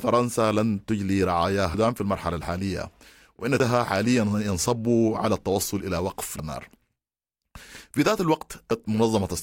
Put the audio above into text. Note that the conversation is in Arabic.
فرنسا لن تجلي رعاياها السودان في المرحلة الحالية وإن تركيزها حاليا ينصب على التوصل إلى وقف النار في ذات الوقت منظمة